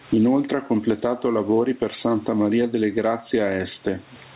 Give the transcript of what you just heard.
Inoltre ha completato lavori per Santa Maria delle Grazie a Este.